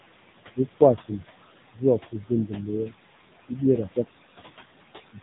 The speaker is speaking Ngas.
rit ka'a chin zuwa pus dim dim ko ne ye ɗiɗer ɗa kwat